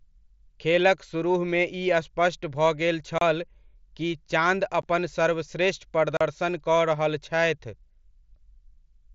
खेलक सुरुहमे ई स्पष्ट भऽ गेल छल कि चाँद अपन सर्वश्रेष्ठ प्रदर्शन कऽ रहल छथि।